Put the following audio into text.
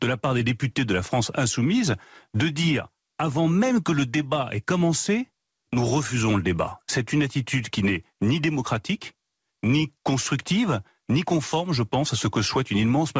de la part des députés de la France insoumise de dire, avant même que le débat ait commencé, nous refusons le débat. C'est une attitude qui n'est ni démocratique, ni constructive, ni conforme, je pense, à ce que souhaite une immense